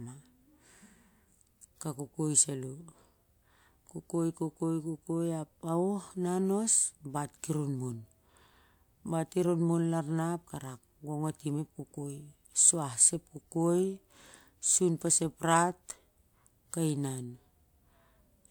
ma. Ka kopoi salo kokoi kokoi ap na nos ap aoh ep bat ki ron mon salo bat i ronmon lar na ap ka rak inap ep kokoi, suah sa ep kokoi lar na sun pas ep rat ap ra inan,